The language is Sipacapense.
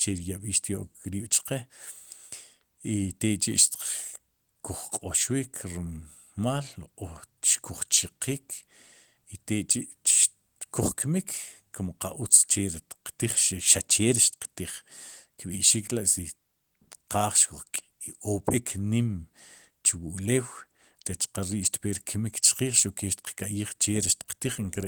che ri yab'iil xtyo'k riib' chqe i tek'chi'xkuj q'ooxwik rom rmal o xkuj chiqin i tek'chi' xkuj kmik kum qa utz che ri xtiq tiij xa che ri xtiq tiij kb'ixik la'si qaaj xkuj k'ob'ik nim chu wu ulew rech qa rii xpe ri kmik chqiij xtiq ka'yij che ri xtiq tiij inkere